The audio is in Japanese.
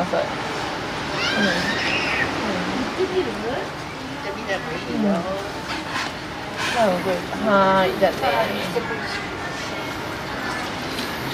さい、うんうん、行ってみる行ってみればいいよ、うん、はいじゃあね